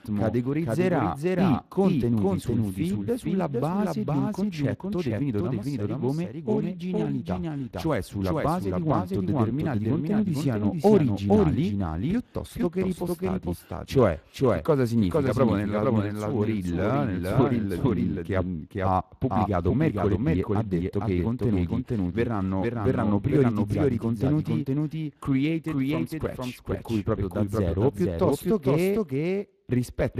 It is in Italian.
categorizzerà i contenuti sul feed sulla base di un concetto definito da Mosseri come originalità, cioè sulla base di quanto determinati contenuti siano originali piuttosto che ripostati. Cioè, che cosa significa? Proprio nella, nel suo reel, nel suo reel mm, che ha ha pubblicato mercoledì ha detto che i contenuti verranno, verranno prioritizzati, contenuti created from scratch, per cui proprio da zero, piuttosto che